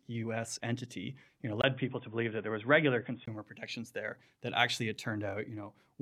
US entity, you know, led people to believe that there was regular consumer protections there that actually it turned out, you know,